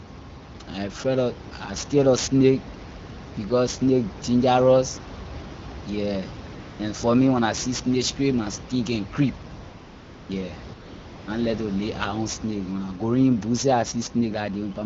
I afraid lor I scare lor snake because snake dangerous yeah and for me when I see snake seh my skin can creep yeah I na like to lay eye on snake when I going in bush seh I see snake la day pah